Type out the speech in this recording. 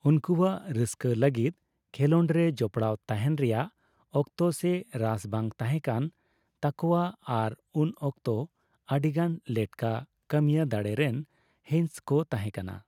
ᱩᱱᱠᱩᱣᱟᱜ ᱨᱟᱹᱥᱠᱟᱹ ᱞᱟᱹᱜᱤᱫ ᱠᱷᱮᱞᱚᱸᱰᱨᱮ ᱡᱚᱯᱲᱟᱣ ᱛᱟᱦᱮᱱ ᱨᱮᱭᱟᱜ ᱚᱠᱛᱚ ᱥᱮ ᱨᱟᱹᱥ ᱵᱟᱝ ᱛᱟᱦᱮᱸᱠᱟᱱ ᱛᱟᱠᱚᱣᱼᱟ ᱟᱨ ᱩᱱ ᱚᱠᱛᱚ, ᱟᱹᱰᱤᱜᱟᱱ ᱞᱮᱴᱠᱟ ᱠᱟᱹᱢᱤᱭᱟᱹᱫᱟᱲᱮ ᱨᱮᱱ ᱦᱤᱸᱥ ᱠᱚ ᱛᱟᱦᱮᱸᱠᱟᱱᱟ ᱾